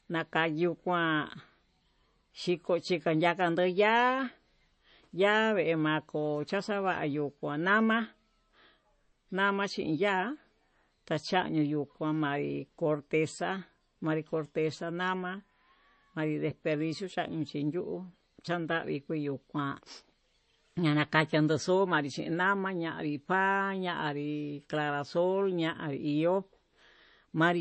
nakayu kuan xhiko xhikanduyu ya'a yavemako chachavayó kua nama nama chin ya'á tachañiu yuu kuan maí cortesa manri cortesa ma'a manri desperdicio chañi ñii ñuu, yuu chandavi chiñiu kuan ñanakaxia nducho manri xhina'a mañanri pa'a mañanrí clanrasol manri